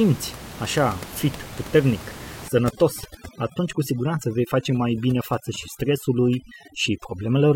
simți așa fit, puternic, sănătos, atunci cu siguranță vei face mai bine față și stresului și problemelor